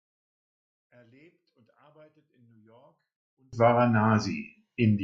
Er lebt und arbeitet in New York und Varanasi, Indien.